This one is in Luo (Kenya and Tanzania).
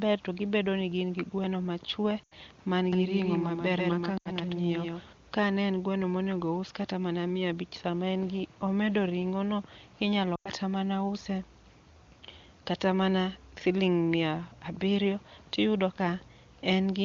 maber to gibedo ni gin gi gweno machwe man gi ring'o maber. Ma ka ng'ato onyiewo, ka ne en gweno monego ous kata mana miya bich sama en gi omedo ring'o no inyalo kata mana use, kata mana siling' miya abiriyo. Tiyudo ka en